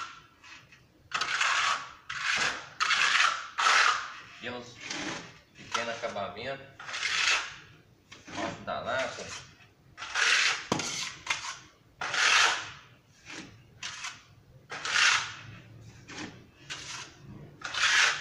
pequenos, pequeno acabamento, da lata.